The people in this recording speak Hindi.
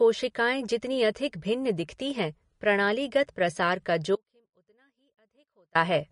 कोशिकाएँ जितनी अधिक भिन्न दिखती हैं, प्रणालीगत प्रसार का जोखिम है।